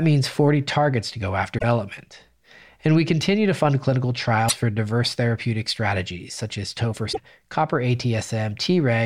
means 40 targets to go after development. And we continue to fund clinical trials for diverse therapeutic strategies, such as tofersen, copper ATSM, Tregs,